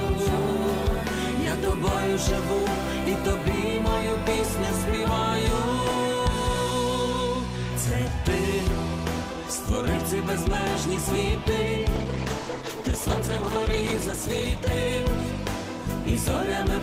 тобою живу, і тобі мою пісню співаю, це ти створив ці безмежні світи, ти сонце вгорі засвітив, і зорями